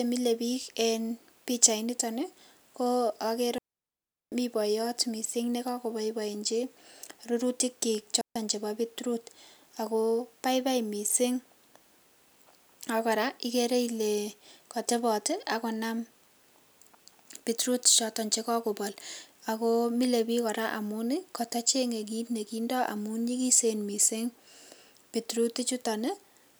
mile biik eng pichait nito ni ko agere mi boiyot mising ne kakoboiboenchi rurutikyik choton chebo pitrut. Ago baibai mising ago kora igere ile kotobot ii ak konam pitrut choton kakobol ago mile biik kora amun, kotochenge kit negindo amun nyigisen mising pitrut ichuton